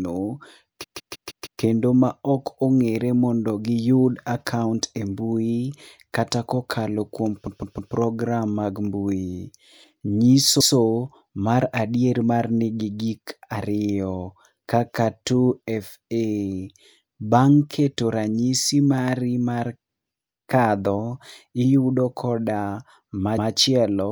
kendo ma ok ong'ere mondo giyud akaunt e mbui kata kokalo kuom program mag mbui ,nyiso mar adier mar ni gi gik ariyo kaka 2fa bang' keto ranyisi mari mar kadho iyudo koda machielo